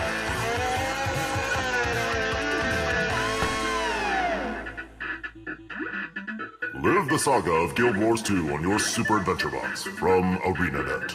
Live the saga of Guild Wars 2 on your Super Adventure Box from ArenaNet.